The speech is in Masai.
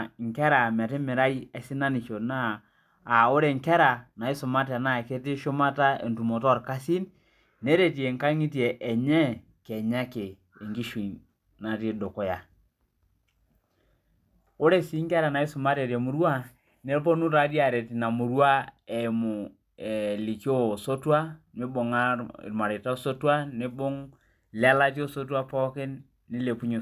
inkera metimirai aisinanisho naa aore inkera naisumate naa ketii shumata tentumoto olkasin neretie inkangitie enye kenya ake tenkishui natii dukuya ore sii inkera naisumate temurua neponu taa dii aaret ina murua eimu elikio osotua meibunga ilmareta osotua neibung ilelatia osotua pookin neilepunye